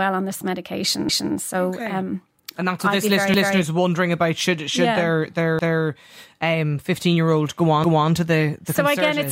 well on this medication. So, okay. um, and that's what I'd this listener is wondering about. Should should yeah. their their um fifteen year old go on to the, the So again, it's